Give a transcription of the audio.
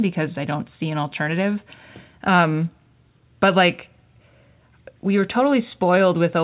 because I don't see an alternative. Um, but like, we were totally spoiled with